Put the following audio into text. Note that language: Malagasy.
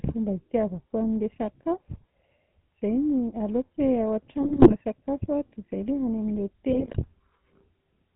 fomba hitiavako an'ilay sakafo, izay no, aleoko ilay ao an-trano no manao sakafo a toy izay ilay any amin'ny hotely